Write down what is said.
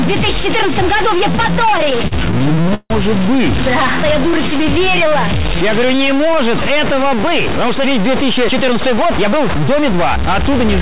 2014 году в Евпатории. Не может быть. Да, а я дура тебе верила. Я говорю, не может этого быть. Потому что весь 2014 год я был в Доме 2, а оттуда не